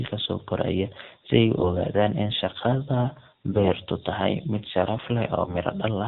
jiilka soo koraya si ay u ogaadaan in shaqada beertu tahay mid sharaf leh oo miro dhal